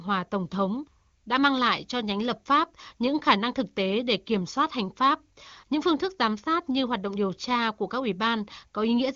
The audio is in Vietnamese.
hòa tổng thống đã mang lại cho nhánh lập pháp những khả năng thực tế để kiểm soát hành pháp. Những phương thức giám sát như hoạt động điều tra của các ủy ban có ý nghĩa